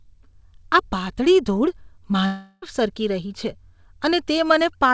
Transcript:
તે પાતળી ધૂળ મારી તરફ સરકી રહી છે અને તે મને